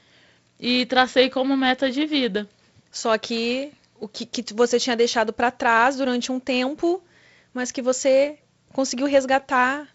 e tracei como meta de vida. Só que o que, que você tinha deixado para trás durante um tempo, mas que você conseguiu resgatar